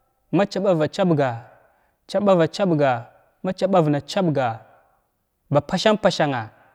chɓava chiɓga, chaɓara chaɓga ma chɓavəna cheɓga ba pasan pasana